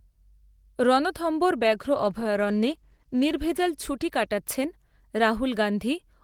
রণথম্ভোর ব্যাঘ্র অভয়ারণ্যে নির্ভেজাল ছুটি কাটাচ্ছেন রাহুল গান্ধী